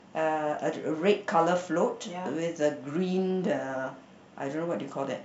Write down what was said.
uh a red colour float with the green the I don't know what do you call that